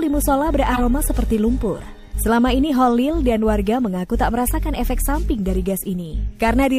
di musola beraroma seperti lumpur. Selama ini Holil dan warga mengaku tak merasakan efek samping dari gas ini. Karena